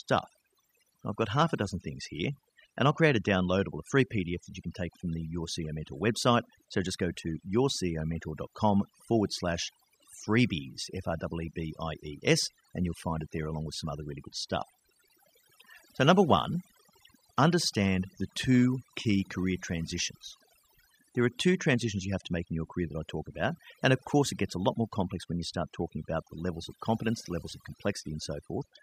stuff. I've got half a dozen things here, and I'll create a downloadable, a free PDF that you can take from the Your CEO Mentor website. So just go to yourceomentor.com forward slash freebies, F R E B I E S, and you'll find it there along with some other really good stuff. So, number one, understand the two key career transitions. There are two transitions you have to make in your career that I talk about, and of course, it gets a lot more complex when you start talking about the levels of competence, the levels of complexity, and so forth.